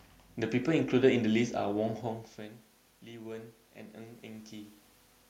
The People included in The list Are Wong Hong Suen Lee Wen and Ng Eng Kee